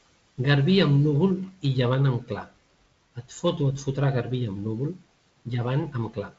Garbí amb núvol i llevant amb clar, et fot o et fotrà Garbí amb núvol, llevant amb clar.